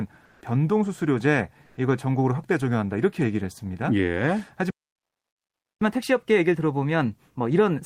변동수수료제 이걸 전국으로 확대 적용한다 이렇게 얘기를 했습니다. 예. 하지만 택시업계 얘기를 들어보면 뭐 이런